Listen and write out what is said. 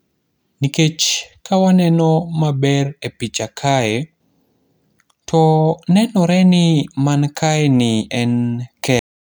nikech kawaneno maber e picha kae, to nenore ni man kaeni en kek.